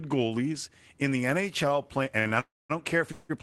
goalies in the NHL play, and I don't care if you're